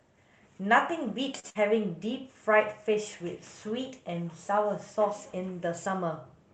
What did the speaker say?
nothing beats having deep fried fish with sweet and sour sauce in the summer